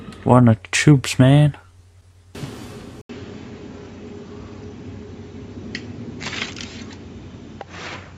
What in the tubes, man?